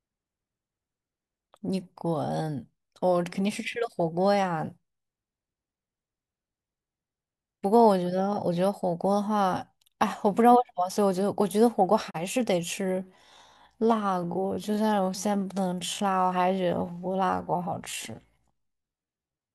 你滚！我肯定是吃的火锅呀。不过我觉得，我觉得火锅的话，哎，我不知道为什么，所以我觉得，我觉得火锅还是得吃辣锅。就算我现在不能吃辣，我还是觉得火锅辣锅好吃。